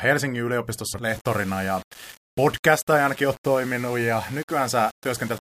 Helsingin yliopistossa lehtorina ja podcastajanakin oot toiminut ja nykyään sä työskentelet